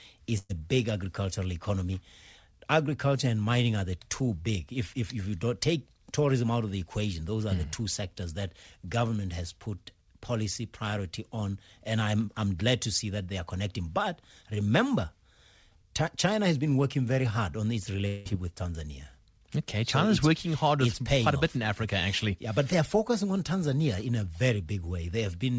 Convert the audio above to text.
is a big agricultural economy. Agriculture and mining are the two big. If, if, if you don't take tourism out of the equation, those are mm. the hmm. two sectors that government has put policy priority on, and I'm, I'm glad to see that they are connecting. But remember, China has been working very hard on its relationship with Tanzania. Okay, China's so working hard with quite off. a bit in Africa, actually. Yeah, but they are focusing on Tanzania in a very big way. They have been